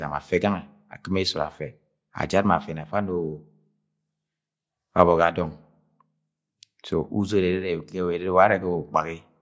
ezam afe gange, akɨm esut afẹ ajat mọ afẹnẹafa ano babọ ga dọng so uzod erure ware ga ukpagi